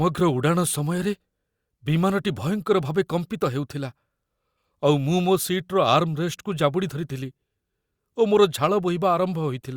ସମଗ୍ର ଉଡ଼ାଣ ସମୟରେ ବିମାନଟି ଭୟଙ୍କର ଭାବେ କମ୍ପିତ ହେଉଥିଲା, ଆଉ ମୁଁ ମୋ ସିଟ୍‌ର ଆର୍ମ୍ ରେଷ୍ଟକୁ ଜାବୁଡ଼ି ଧରିଥିଲି ଓ ମୋର ଝାଳ ବୋହିବା ଆରମ୍ଭ ହୋଇଥିଲା।